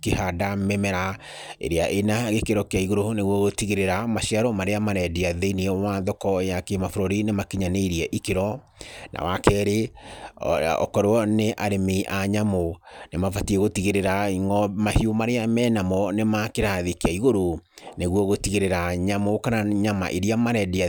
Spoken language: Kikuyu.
makĩhanda mĩmera, ĩrĩa ĩna gĩkĩro kĩa igũrũ nĩguo gũtigĩrĩra maciaro marĩa marendia thĩiniĩ wa thoko ya kĩmabũrũri nĩ makinyanĩirie ikĩro. Na wa kerĩ, okorwo nĩ arĩmi a nyamu, nĩ mabatiĩ gũtigĩrĩra mahiu marĩa menamo nĩ ma kĩrathi kĩa igũrũ, nĩguo gũtigĩgĩrĩra nyamu kana nyama iria marendia